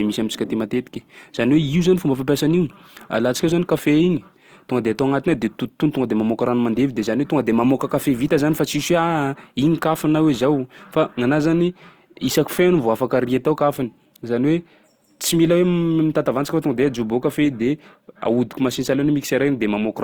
misy amintsika aty matetiky. Zany hoe io zany fomba fampiasa an'io: alantsika zany kafe igny, tonga de atao agnatiny ao de tontontontogna de mamoaky rano mandevy de zany hoe tonga de mamoaka kafe vita zany fa tsisy hoe aaa iny kafony na hoe zao fa ny anazy zany isaky feno vao afaka aria tao kafony zany hoe tsy mila hoe m- mitatavantsika fa tonga de ajobo ao kafe de ahodiky machine sahalan'ny hoe mixeur igny de mamoaky